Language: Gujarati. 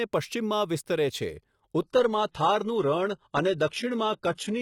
પશ્ચિમમાં વિસ્તરે છે, ઉત્તરમાં થારનું રણ અને દક્ષિણમાં કચ્છની